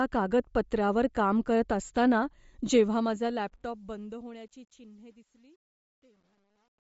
कागदपत्रावर काम करत असताना जेव्हा माझा लॅपटॉप बंद होण्याची चिन्हे दिसली तेव्हा मला घाम